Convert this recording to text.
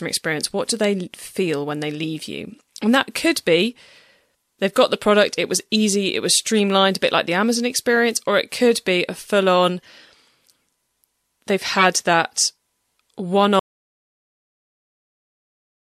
experience. What do they feel when they leave you? And that could be They've got the product, it was easy, it was streamlined, a bit like the Amazon experience, or it could be a full on, they've had that one on